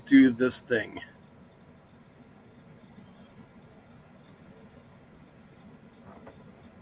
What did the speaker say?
do this thing.